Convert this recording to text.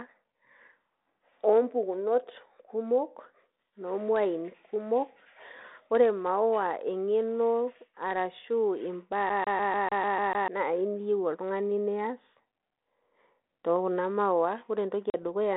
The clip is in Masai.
ompukunot kumok , noo mwain kumok . Ore imauwa engeno arashu imbaa naji niyieu oltungani nias too kuna maua naa ore entoki edukuya